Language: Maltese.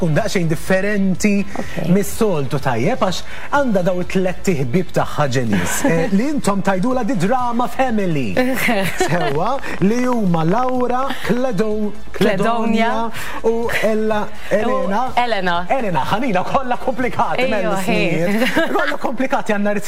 tkun daqsxejn differenti mis-soltu tajjeb għax għandha daw t-letti tiħbib tagħha ġenis. Eh, li intom tajdula di drama family. Sewwa li huma Laura, Kledonia u Ella Elena. Elena. Elena, ħanina kollha komplikati mill snir. Kolla komplikati għandna